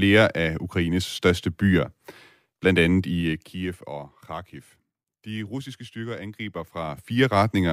flere af Ukraines største byer, blandt andet i øh, Kiev og Kharkiv. De russiske styrker angriber fra fire retninger,